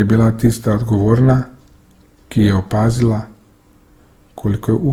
bila tista odgovorna, ki je opazila, koliko je